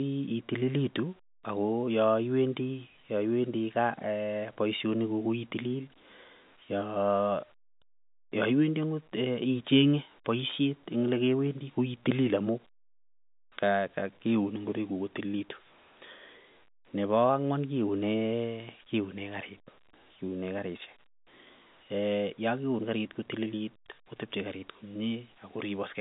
itililitu ako ya iwendi ya iwendi ka paishonik kuk koitilil ya yaiwendi ang'ot ichenge paishet eng' lekewendi koitilil amu ka- ka keuun ingoroik kuk kotililitu, nepo ang'wan keune kiune karit, kiune karishek, yakeun karit kotililit kotepche karit komie akoriposke